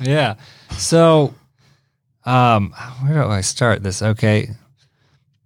Yeah. So, um, where do I start this? Okay.